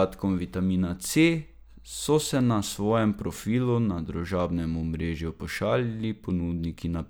dodatkom vitamina C, so se na svojem profilu na družbenem omrežju pošalili ponudniki